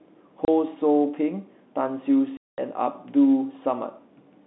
Ho Sou Ping Tan Siew and Abdul Samad